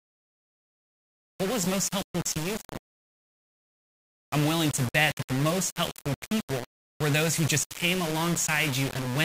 life. What was most helpful to you from others? I'm willing to bet that the most helpful people were those who just came alongside you and